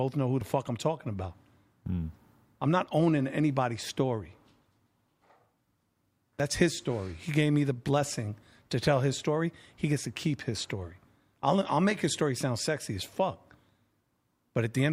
both know who the fuck I'm talking about. Mm. I'm not owning anybody's story. That's his story. He gave me the blessing to tell his story. He gets to keep his story. I'll, I'll make his story sound sexy as fuck. But at the end